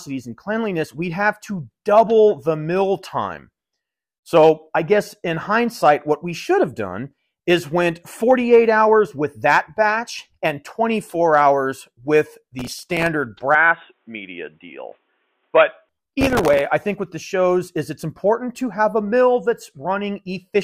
and cleanliness, we'd have to double the mill time. So I guess in hindsight, what we should have done is went 48 hours with that batch and 24 hours with the standard brass media deal. But either way, I think what this shows is it's important to have a mill that's running